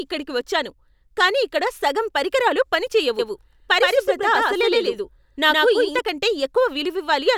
ఇక్కడికి వచ్చాను, కానీ ఇక్కడ సగం పరికరాలు పనిచెయ్యవు, పరిశుభ్రత అసలే లేదు. నాకు ఇంతకంటే ఎక్కువే విలువివ్వాలి